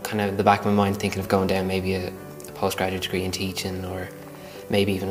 kind of the back of my mind thinking of going down maybe a, a postgraduate degree in teaching or maybe even